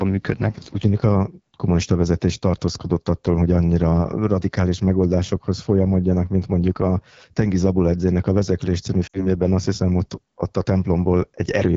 működnek. Úgy tűnik a kommunista vezetés tartózkodott attól, hogy annyira radikális megoldásokhoz folyamodjanak, mint mondjuk a Tengi Zabul edzének a Vezeklés című filmjében, azt hiszem ott, ott a templomból egy erőmű